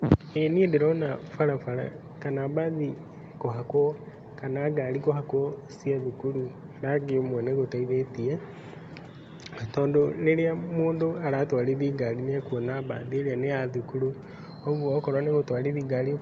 ĩĩ niĩ ndĩrona barabara kana mbathi kũhakwo kana ngari kũhakwo cia thukuru rangi ũmwe nĩgũteithĩtie. Tondũ rĩrĩa mũndũ aratwarithi ngari nĩakwona mbathi ĩrĩa nĩya thukuru. ũguo okorwo nĩgũtwarithia ngari